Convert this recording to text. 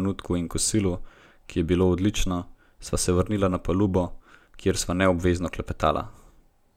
trenutku in kosilu, ki je bilo odlično, sva se vrnila na palubo, kjer sva neobvezno klepetala.